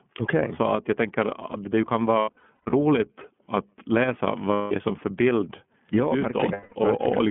Okay. Så att jag tänker att det kan vara roligt att läsa vad är som för bild Ja, utåt verkligen, och, verkligen. och